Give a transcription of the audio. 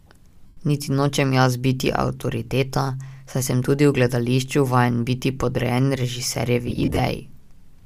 Niti nočem jaz biti avtoriteta, saj sem tudi v gledališču vajen biti podrejen režiserjevi ideji.